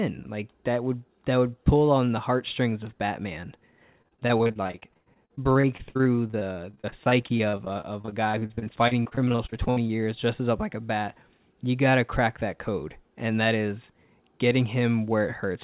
been like that would that would pull on the heartstrings of Batman, that would like break through the the psyche of a, of a guy who's been fighting criminals for 20 years, dresses up like a bat. You gotta crack that code, and that is getting him where it hurts,